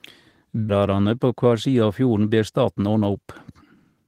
Byordførarane på kvar side av fjorden ber staten ordna opp.